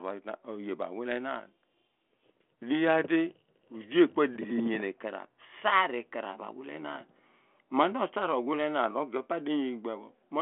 oye pho awilenaan edighi iyaar di oye ku adighi nyina ikaraph sar ikaraph pho awilen aan mo na olsar owilenaan oye pa adinya iigbia pho mo